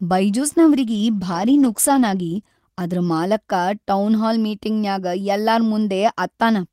ಬೈಜುಸ್‌ನವ್ರಿಗಿ ಭಾರೀ ನುಕ್ಸಾನಾಗಿ ಅದ್ರ ಮಾಲಕ್ಕ ಟೌನ್ಹಾಲ್ ಮೀಟಿಂಗ್ನ್ಯಾಗ್ ಯಲ್ಲಾರ್ ಮುಂದೇ ಅತ್ತಾನ